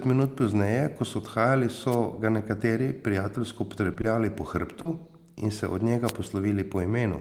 minut pozneje, ko so odhajali, so ga nekateri prijateljsko potrepljali po hrbtu in se od njega poslovili po imenu.